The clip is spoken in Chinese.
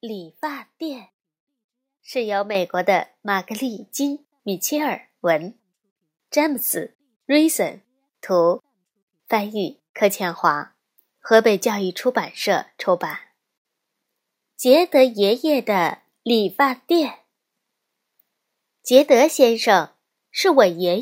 理发店，是由美国的玛格丽金·米切尔文、詹姆斯 r 森 s n 图翻译，柯倩华，河北教育出版社出版。杰德爷爷的理发店。杰德先生。是我爷